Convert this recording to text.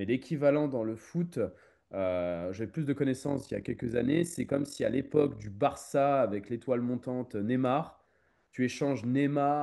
mais l'équivalent dans le foot, euh, j'avais plus de connaissances il y a quelques années, c'est comme si à l'époque du Barça avec l'étoile montante Neymar, tu échanges Neymar